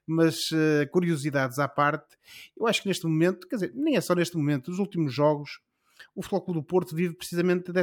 Mas uh, curiosidades à parte, eu acho que neste momento, quer dizer, nem é só neste momento, nos últimos jogos, o Flóculo do Porto vive precisamente